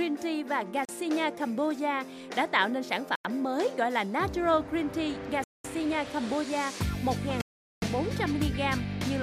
Green Tea và Garcinia Cambogia đã tạo nên sản phẩm mới gọi là Natural Green Tea Garcinia Cambogia 1400mg như